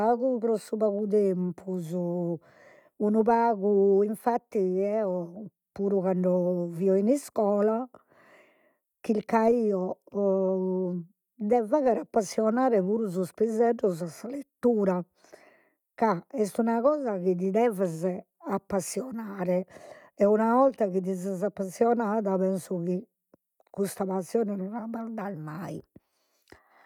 pagu pro su pagu tempus, unu pagu infattis eo puru cando fio in iscola chilcaio de fagher appassionare puru sos piseddos a sa lettura, ca est una cosa chi ti deves appassionare e una 'orta chi ti ses appassionada, penso chi custa passione non la mai.